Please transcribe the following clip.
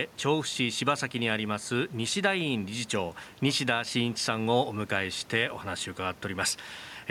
調布市柴崎にあります西大院理事長西田真一さんをお迎えしてお話を伺っております、